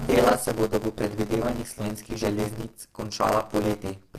dela se bodo po predvidevanjih Slovenskih železnic končala poleti,